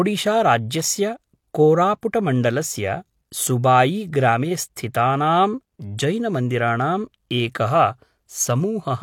ओडिशाराज्यस्य कोरापुटमण्डलस्य सुबाईग्रामे स्थितानां जैनमन्दिराणाम् एकः समूहः